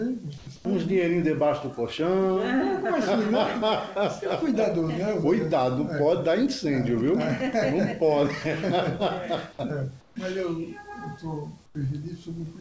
você sabe. Uns dinheirinhos debaixo do colchão. É, assim, né? É cuidadoso, né? Cuidado, é. pode dar incêndio, viu? É. Não pode. É. Mas eu, eu sou preferido, sou muito